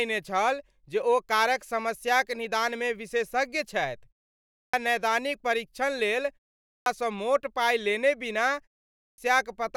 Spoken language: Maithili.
कयने छल जे ओ कारक समस्याक निदानमे विशेषज्ञ छथि 'नैदानिक परीक्षण' लेल हमरासँ मोट पाइ लेने बिना समस्याक पता